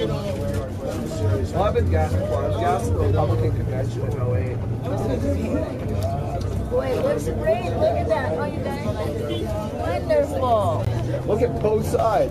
been for it. I the Republican convention in 08. Wait, looks great. Look at that. Oh, you guys, wonderful. Look at both sides.